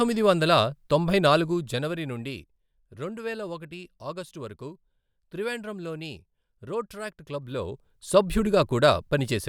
పంతొమ్మిది వందల తొంభై నాలుగు జనవరి నుండి రెండువేల ఒకటి ఆగస్టు వరకు త్రివేండ్రంలోని రోట్రాక్ట్ క్లబ్లో సభ్యుడిగా కూడా పనిచేశారు.